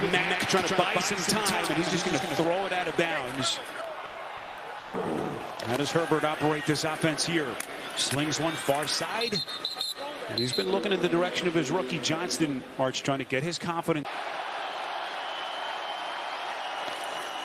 with Mack trying to buy some time, and he's just going to throw it out of bounds. How does Herbert operate this offense here? Slings one far side. And he's been looking in the direction of his rookie Johnston. Arch trying to get his confidence.